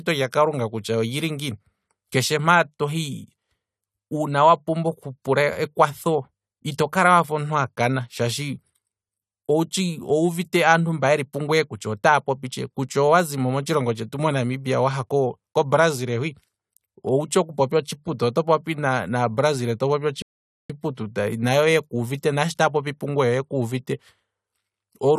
lyakalunga kutya olili ngiini, keshe mpaa tohi, uuna wapumbwa oku pula ekwatho, itofe omuntu akana, shaashi owuuvite aantu mba yeli pungweye kutya otaya popi tshee, kutya owazimo motshilongo tshetu monamibia waha kobrazil hwii, owutshi okupopya otshiputu, oto popi naabrazil otshiputu nayo yekuuvite, naashi taa popi pungweye oye kuuvite,